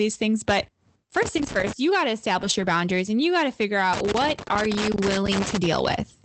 these things. But first things first, you got to establish your boundaries and you got to figure out what are you willing to deal with.